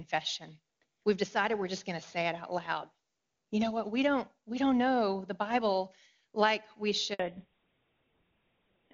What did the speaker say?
confession. We've decided we're just going to say it out loud you know what, we don't, we don't know the Bible like we should. And